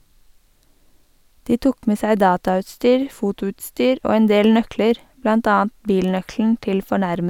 De tok med seg datautstyr, fotoutstyr og en del nøkler, blant annet bilnøkkelen til fornærmede.